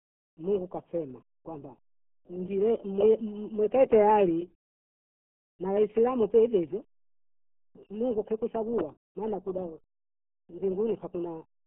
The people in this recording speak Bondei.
Mungu kasema kwamba ndiwe mle- mme- meketeyari, na waislamu pia hivyo hivyo Mungu kekusagua maana kuda mbwinguni hakuna